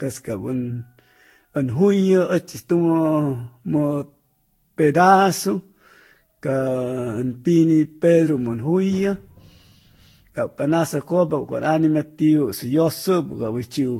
cas can ʉn ʉn juyʉ ʉchi tumʉ pedazu ca pini pedrumʉ ʉn juyʉ cap ca nas acʉpac can anima tuis yʉsʉ cap hʉy chiwʉ